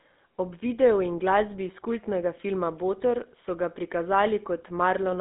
Ob videu in glasbi iz kultnega filma Boter, so ga prikazali kot Marlona